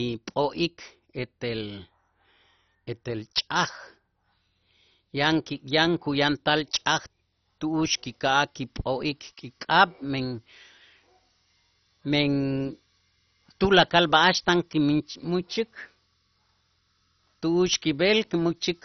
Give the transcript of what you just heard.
kip'o'ik etel etel ch'aj yan yan kuyantal ch'aj tu'ux kika'aj kip'o'ik kik'ab', men men tulakal b'a'ax tan kimin mächik tu'ux kib'el kimächik